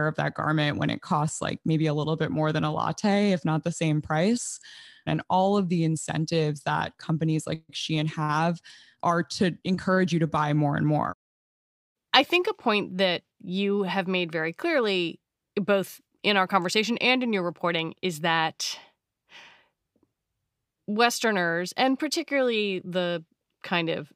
of that garment when it costs like maybe a little bit more than a latte, if not the same price? And all of the incentives that companies like Shein have are to encourage you to buy more and more. I think a point that you have made very clearly both in our conversation and in your reporting is that Westerners, and particularly the kind of